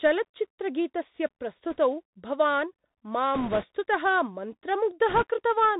चलच्चित्रगीतस्य प्रस्तुतौ भवान् मां वस्तुतः मन्त्रमुग्धं कृतवान्!